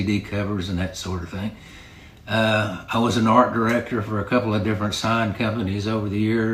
covers and that sort of thing. Uh, I was an art director for a couple of different sign companies over the years